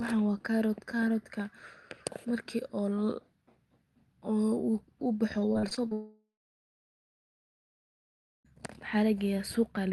Waxaan waa karoot, marka uu baxo waa lasoo suuqa ayaa